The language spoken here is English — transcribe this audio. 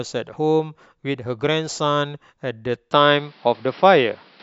was at home with her grandson at the time of the fire